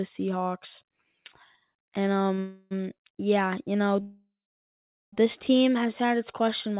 Seahawks. And um, yeah, you know, this team has had its question